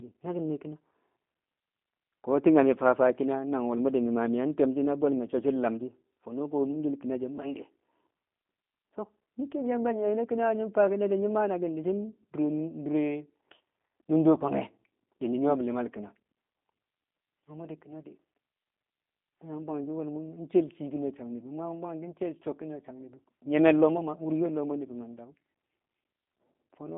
naki̱n ne̱ ki̱na, ko̱ na ti̱ng faa faa ki̱na nang wolmo ti̱ng yang te̱m shi̱ na bwe̱l me̱ so̱ shi̱ lam shi̱ fo̱no̱ ko̱ nundel ki̱na she̱ mangke̱ nyi̱ ke̱l Yamba nƴi̱ye̱ ki̱na na faa ki̱na nyi̱ maa naki̱n di̱ shi̱ dure dure nunde kwange̱ di nyu̱wo̱m li̱mal ki̱na. Ma mu̱ di̱ ki̱na di̱ mu̱ yang bwangshi̱ wolmo she̱l ciikin a sang ni̱bi̱, mu̱ yang bwang she̱l so̱nki̱n a sang ni̱bi̱ nyemel lọo̱ ma, wurkel lọo̱ ma ni̱bi̱ ma daḵu̱m.